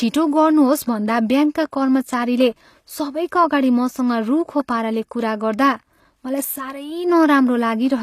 छिटो गर्नुहोस् भन्दा ब्याङ्कका कर्मचारीले सबैका अगाडि मसँग रुखो पाराले कुरा गर्दा मलाई सारै नराम्रो लागिरहेको